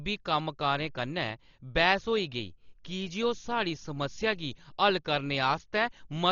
कम्मकारें कन्नै बैह्‌स होई गेई की जे ओह् साढ़ी समस्या गी हल करने आस्तै